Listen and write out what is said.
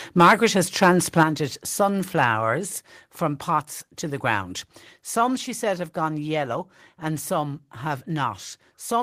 Margaret has transplanted sunflowers from pots to the ground. Some she said have gone yellow, and some have not. Some